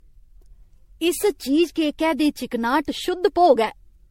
इस चीजकेकै दी चिकनाह्ट शुद्ध भोग ऐ।